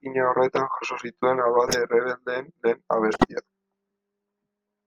makina horretan jaso zituen abade errebeldeen lehen abestiak.